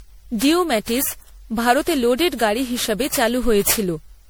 Daewoo Matiz ভারতে loaded গাড়ি হিসাবে চালু হয়েছিল।